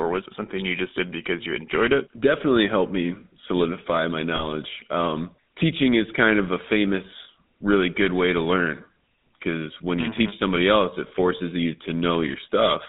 was it something you just did because you enjoyed it? Definitely helped me solidify my knowledge. Um, teaching is kind of a famous, really good way to learn because when you mm-hmm. teach somebody else, it forces you to know your stuff